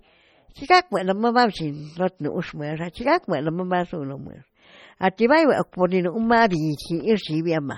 chixaꞌkweꞌlmabllin noxꞌmexeꞌ chixaxkweꞌlb mamaꞌxolꞌmuex atibayoꞌeb por ni no mabichiyillx chibiema